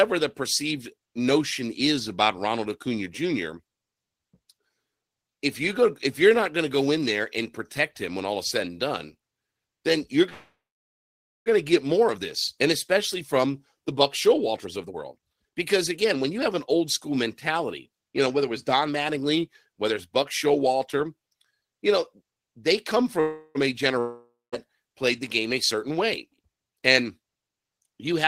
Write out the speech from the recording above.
the perceived notion is about Ronald Acuña Jr. If you go if you're not going to go in there and protect him when all is said and done, then you're going to get more of this, and especially from the Buck Showalters of the world. Because again, when you have an old school mentality, you know, whether it was Don Mattingly, whether it's Buck Showalter, you know, they come from a generation that played the game a certain way. And you